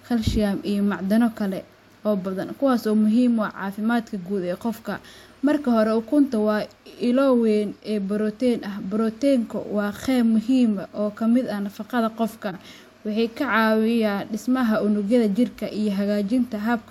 kalsiyum, iyo macdano kale oo badan, kuwaas oo muhiim u ah caafimaadka guud ee qofka. Marka hore, ukunta waa ilo weyn oo borotiin ah. Borotiinku waa qayb muhiim ah oo ka mid ah nafaqada qofka, wuxuuna ka caawiyaa dhismaha unugyada jidhka iyo hagaajinta habka